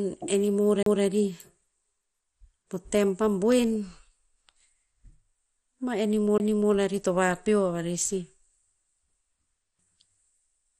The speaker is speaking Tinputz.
enimor rarih, po tem pa boen, ma animal rarih to vapeo a varer sih.